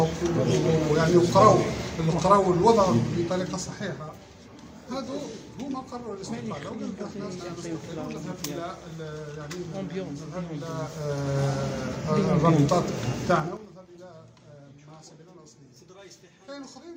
ويعني وقراوا قراوا الوضع بطريقه صحيحه هادو هما قرروا الاستقاله لو قلنا احنا يعني نذهب الى يعني نذهب الى الرابطات تاعنا ونذهب الى آه، محاسبنا الاصليه. كان اخرين